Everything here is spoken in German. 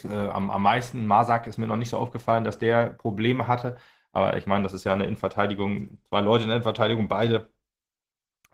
am, am meisten. Masak ist mir noch nicht so aufgefallen, dass der Probleme hatte. Aber ich meine, das ist ja eine Innenverteidigung. Zwei Leute in der Innenverteidigung, beide